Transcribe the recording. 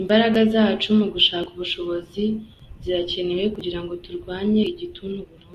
Imbaraga zacu mu gushaka ubushobozi zirakenewe kugira ngo turwanye igituntu burundu”.